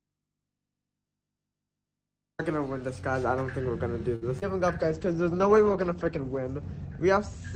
Not gonna win this, guys. I don't think we're gonna do this. Giving up, guys, because there's no way we're gonna freaking win. We have